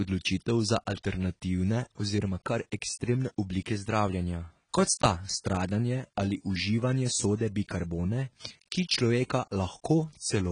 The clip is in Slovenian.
odločitev za alternativne oziroma kar ekstremne oblike zdravljenja, kot sta stradanje ali uživanje sode bikarbone, ki človeka lahko celo